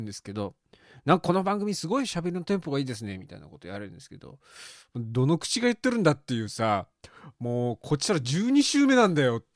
んですけど、なんかこの番組すごい喋りのテンポがいいですねみたいなことやるんですけど、どの口が言ってるんだっていうさ、もうこっちから12周目なんだよって